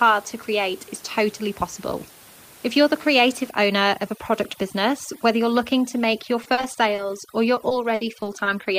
hard to create is totally possible. If you're the creative owner of a product business, whether you're looking to make your first sales or you're already full time creative,